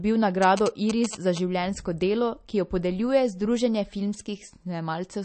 dobil nagrado iris za življenjsko delo, ki jo podeljuje Združenje filmskih snemalcev